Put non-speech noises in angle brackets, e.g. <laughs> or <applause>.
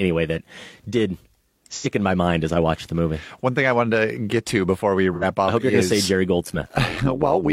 anyway, that did stick in my mind as I watched the movie. One thing I wanted to get to before we wrap up. I hope you're is, going to say Jerry Goldsmith. <laughs> well, we